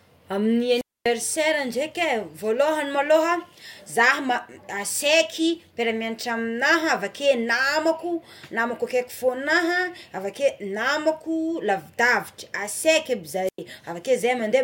Amigny aniversera dreky e volohany maloha zah aseky mpiara mianatra aminahy avake namako namako akeky fonaha avakeo namako lavidavitra aseky aby zareo aveke zay mandeha